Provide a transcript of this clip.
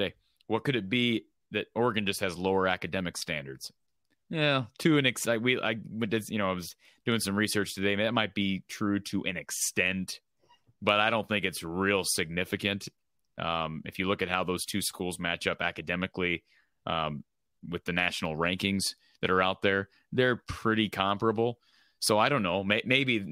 today. What could it be that Oregon just has lower academic standards? Yeah, to an extent, we I did, you know I was doing some research today. That might be true to an extent, but I don't think it's real significant. Um, if you look at how those two schools match up academically um, with the national rankings, that are out there, they're pretty comparable. So I don't know. May- maybe